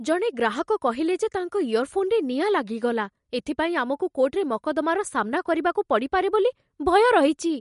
ଜଣେ ଗ୍ରାହକ କହିଲେ ଯେ ତାଙ୍କ ଇୟର୍‌ଫୋନ୍‌ରେ ନିଆଁ ଲାଗିଗଲା । ଏଥିପାଇଁ ଆମକୁ କୋର୍ଟ୍‌ରେ ମକଦ୍ଦମାର ସାମ୍ନା କରିବାକୁ ପଡ଼ିପାରେ ବୋଲି ଭୟ ରହିଛି ।